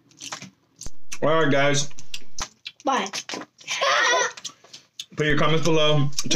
All right, guys. Bye. Put your comments below. Tell